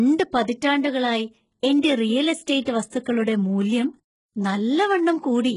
രണ്ട് പതിറ്റാണ്ടുകളായി എന്‍റെ റിയൽ എസ്റ്റേറ്റ് വസ്തുക്കളുടെ മൂല്യം നല്ലവണ്ണം കൂടി.